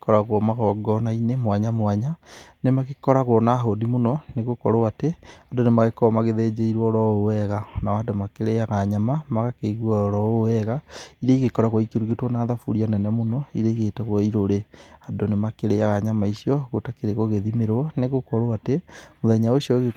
magĩkoragwo magongona-inĩ mwanya mwanya, nĩmagĩkoragwo na hũni mũno nĩgũkorwo atĩ andũ nĩmagĩkoragwo magĩthĩnjĩirwo o ũũ wega. Nao andũ makĩrĩaga nyama magakĩigua oro ũũ wega iria ĩgĩkoragwo irugĩtwo na thaburia nene mũno iria igĩtagwo irũrĩ. Andũ nĩmakĩrĩaga nyama icio gũtakĩrĩ gũgĩthimĩrwo nĩgũkorwo atĩ, mũthenya ũcio